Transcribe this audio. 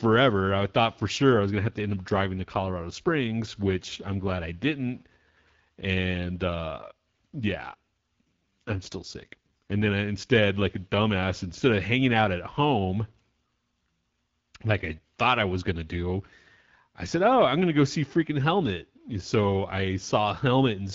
forever. I thought for sure I was going to have to end up driving to Colorado Springs, which I'm glad I didn't. And uh, yeah, I'm still sick. And then I, instead, like a dumbass, instead of hanging out at home like I thought I was going to do, I said, "Oh, I'm going to go see freaking Helmet." So I saw Helmet